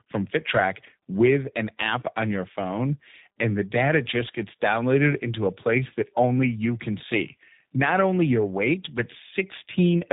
from FitTrack with an app on your phone, and the data just gets downloaded into a place that only you can see not only your weight, but 16